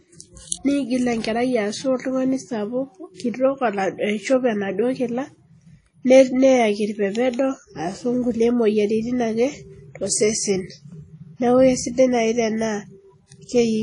nigil enkerai arasho oltungani sapuk aishop inakila nejing irpepedo niaku kesidai naii tena keikii